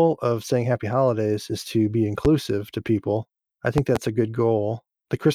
of saying happy holidays is to be inclusive to people, I think that's a good goal. The Christmas